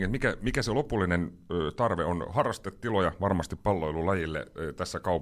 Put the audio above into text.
mikä, mikä se lopullinen tarve on harrastetiloja varmasti palloilulajille tässä